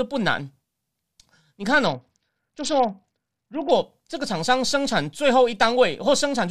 不难，你看哦，就是哦。如果这个厂商生产最后一单位，或生产